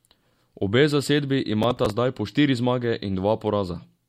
Obe zasedbi imata zdaj po štiri zmage in dva poraza.